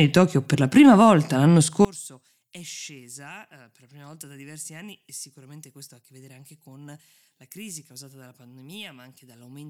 di Tokyo per la prima volta l'anno scorso è scesa, eh, per la prima volta da diversi anni, e sicuramente questo ha a che vedere anche con la crisi causata dalla pandemia, ma anche dall'aumento